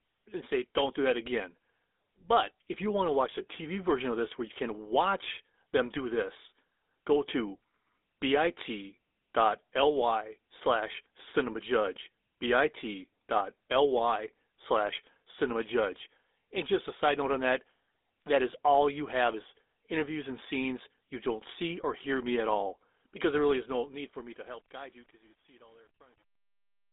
and say, don't do that again. But if you want to watch the TV version of this where you can watch them do this, go to bit.ly slash cinemajudge, bit.ly slash cinemajudge. And just a side note on that, that is all you have is interviews and scenes. You don't see or hear me at all because there really is no need for me to help guide you because you can see it all there in front of you.